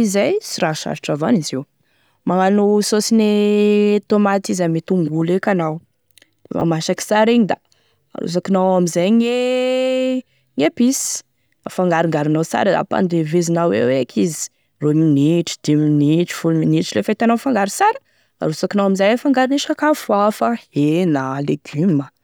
zay sy raha sarotra avao an'izy io magnano saosy ne tomate izy ame tongolo eky anao la masaky sara igny da arosaky amin'izay e épice afangarongaronao sara ampandevezinao eo eky izy roy minitry dimy minitry folo minitry lafa hitanao mifangaro sara arotsakinao ao amin'izay e fangarone sakafo hafa, hena, légume,